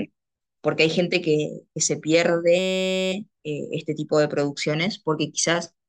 porque hay gente que, que se pierde eh, este tipo de producciones, porque quizás,